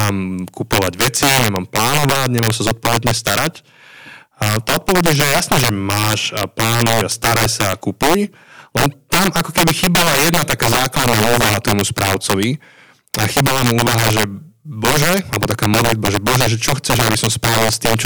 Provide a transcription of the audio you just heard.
nemám kupovať veci, nemám plánovať, nemám sa zodpovedne starať. A tá odpoveď je, že jasne, že máš a plánuj a staraj sa a kupuj, len tam ako keby chýbala jedna taká základná úvaha tomu správcovi a chýbala mu úvaha, že Bože, alebo taká modlitba, že Bože, že čo chceš, aby som spravil s tým, čo